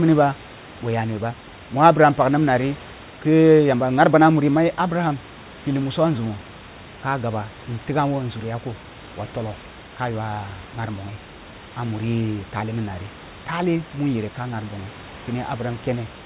mini bah bah ya nuwe bah mu abraham pag mini nan ki yamba nghar ban ah muri ma abraham pilli muso ah nzumo ka gaba nturum boh nzur yako wa tollo ka yauna nghar nbongu ah muri tali min nan tali munyer ka nghar nbongyi kini abraham kene